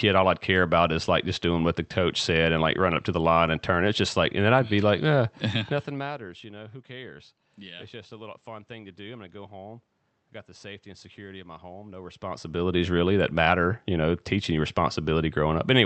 kid, all I'd care about is like just doing what the coach said and like run up to the line and turn. It's just like, and then I'd be like, eh, nothing matters, you know, who cares? Yeah, it's just a little fun thing to do. I'm gonna go home. I got the safety and security of my home, no responsibilities really that matter. You know, teaching you responsibility growing up. But